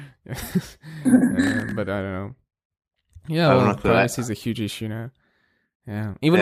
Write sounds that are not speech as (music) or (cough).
(laughs) Um, but I don't know. Yeah, well, privacy is a huge issue now. Yeah, even